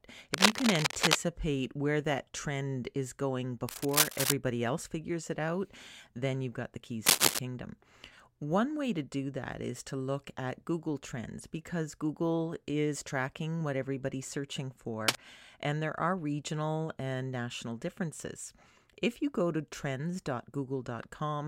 If you can anticipate where that trend is going before everybody else figures it out, then you've got the keys to the kingdom. One way to do that is to look at Google Trends because Google is tracking what everybody's searching for, and there are regional and national differences. If you go to trends.google.com,